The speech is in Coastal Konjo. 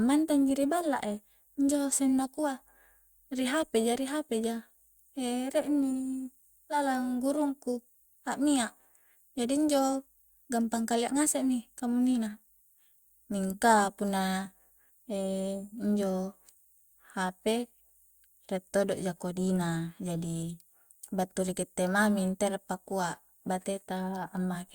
mantang ji ri balla a injo seng nakua ri hp ja- ri hp ja rie inni lalang gurungku akmia, jadi injo gampang kalia ngasek mi kamuninna, mingka punna injo hp rie todo ja kodi na, jadi battu ri kitte mami ntere pakua bate ta ammake